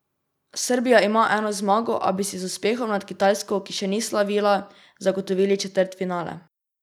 Srbija ima eno zmago, a bi si z uspehom nad Kitajsko, ki še ni slavila, zagotovili četrtfinale.